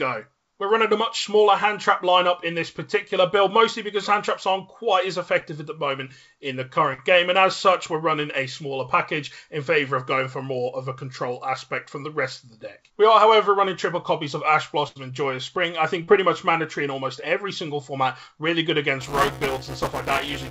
go. We're running a much smaller hand trap lineup in this particular build, mostly because hand traps aren't quite as effective at the moment in the current game, and as such, we're running a smaller package in favour of going for more of a control aspect from the rest of the deck. We are, however, running triple copies of Ash Blossom and Joyous Spring. I think pretty much mandatory in almost every single format, really good against rogue builds and stuff like that. It usually